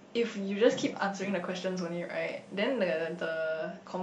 if you just keep answering the questions only right then the the